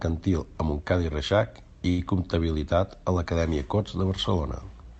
Mercantil a Montcada i Reixac i Comptabilitat a l’Acadèmia Cots de Barcelona.